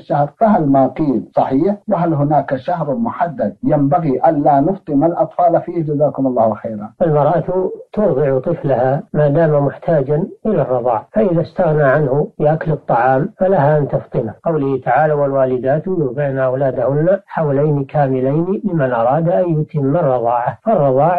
الشهر فهل ما قيل صحيح وهل هناك شهر محدد ينبغي ألا نفطم الأطفال فيه جزاكم الله خيرا المرأة ترضع طفلها ما دام محتاجا إلى الرضاع فإذا استغنى عنه بأكل الطعام فلها أن تفطنه قوله تعالى والوالدات يرضعن أولادهن حولين كاملين لمن أراد أن يتم الرضاعة فالرضاع